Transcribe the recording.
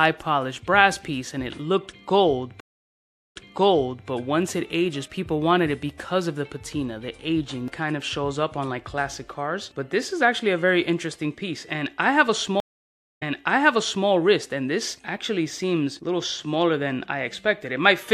polished brass piece and it looked gold, but once it ages, people people wanted it because of the patina, the aging kind of shows up on like classic cars. But this is actually a very interesting piece and I have a small wrist and this actually seems a little smaller than I expected. It might fit